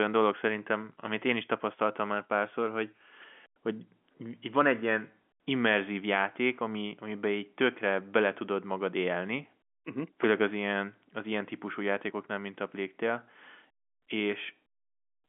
olyan dolog szerintem, amit én is tapasztaltam már párszor, hogy, hogy van egy ilyen immerzív játék, ami, amiben így tökre bele tudod magad élni, uh-huh. főleg az ilyen, az ilyen típusú játékoknál, mint a Pléktél, és